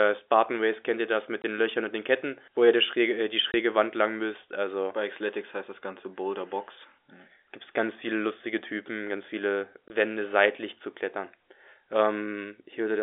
Spartan Race kennt ihr das mit den Löchern und den Ketten, wo ihr die schräge, äh, die schräge Wand lang müsst. Also Bei Xletics heißt das Ganze Boulder Box. Gibt es ganz viele lustige Typen, ganz viele Wände seitlich zu klettern. Ähm, hier würde der